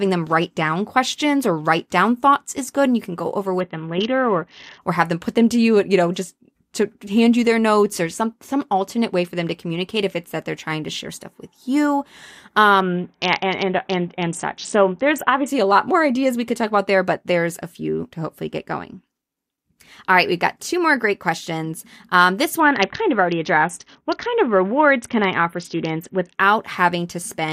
them write down questions or write down thoughts is good and you can go over with them later or or have them put them to you would, you know, just to hand you their notes or some some alternate way for them to communicate if it's that they're trying to share stuff with you um and and and and such so there's obviously a lot more ideas we could talk about there but there's a few to hopefully get going all right, we've got two more great questions. Um, this one I've kind of already addressed. What kind of rewards can I offer students without having to spend